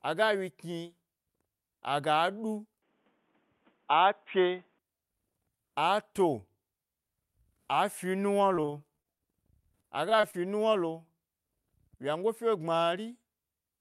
aga wyi kni aga ɗu, a pye a to afi nuwna lo aga, fi nuwna lo wyango fye gbmari,